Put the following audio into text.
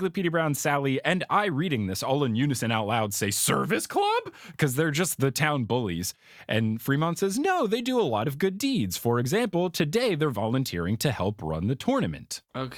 Encyclopedia Brown, Sally, and I reading this all in unison out loud say, Service club? Because they're just the town bullies. And Fremont says, No, they do a lot of good deeds. For example, today they're volunteering to help run the tournament.